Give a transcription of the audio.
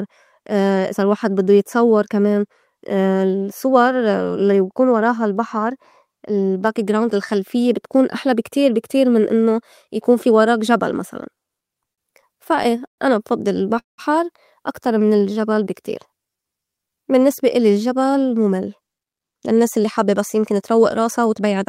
إذا الواحد بدّو يتصوّر كمان، الصور الي بكون وراها البحر ال background الخلفيّة بتكون أحلى بي- كتير- بي كتير من إنّو يكون في وراك جبل مسلاً. فا إيه أنا بفضّل البحر أكتر من الجبل بي كتير بالنّسبة الي الجبل مُمل للنّاس الّي حابّه يمكن تروّق راسا وتبيعد